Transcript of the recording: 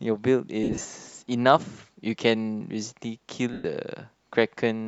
your build is enough you can basically kill the Kraken